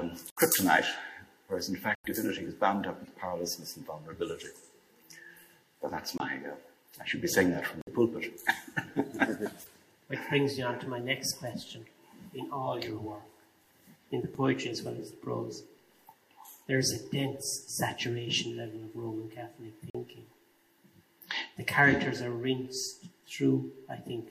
um, kryptonite, whereas in fact divinity is bound up with powerlessness and vulnerability. But that's my uh, I should be saying that from pulpit. Which brings me on to my next question. In all your work, in the poetry as well as the prose, there is a dense saturation level of Roman Catholic thinking. The characters are rinsed through, I think,